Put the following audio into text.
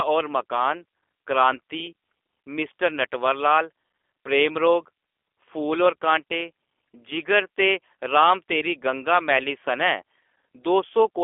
और मकान, क्रांति, मिस्टर नटवरलाल, प्रेम रोग, फूल और कांटे, जिगर ते राम तेरी गंगा मैली सनै दो सौ